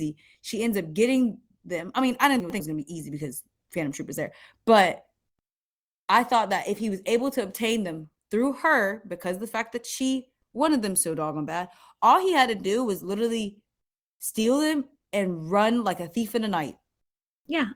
She ends up getting them. I mean, I didn't think it was gonna be easy because Phantom Troopers there, but I thought that if he was able to obtain them through her, because the fact that she wanted them so doggone bad, all he had to do was literally steal them and run like a thief in the night. Yeah,